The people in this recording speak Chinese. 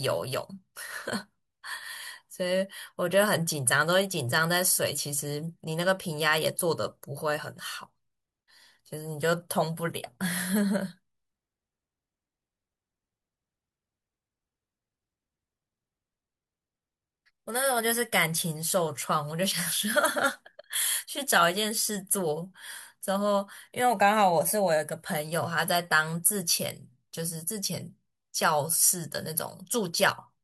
游泳，所以我觉得很紧张，都一紧张在水，其实你那个平压也做的不会很好，就是你就通不了。我那时候就是感情受创，我就想说 去找一件事做。之后，因为我刚好我是我有一个朋友，他在当自遣，就是自遣教室的那种助教，